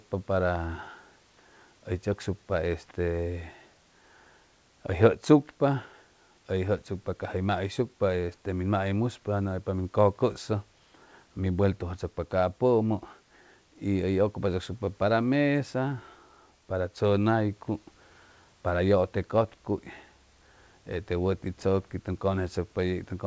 para hʉy chʉcsucpa este hʉy jʉchsucpa hʉy jʉchsucpa cas hʉy maahʉyshucpa este min mahʉymuspa nʉmʉmpa min cʉcʉsʉ mi vueltu capʉmʉ y hʉy ʉcupachʉcsucpa para mesa para chʉnaycuy para yʉte cʉtcuy e te wʉti tzʉqui tʉn cʉnʉcechʉcpa yei tʉn